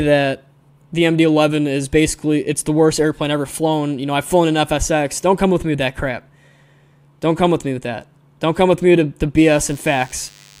that the MD-11 is basically it's the worst airplane ever flown. You know, I've flown an FSX. Don't come with me with that crap. Don't come with me with that. Don't come with me to the BS and facts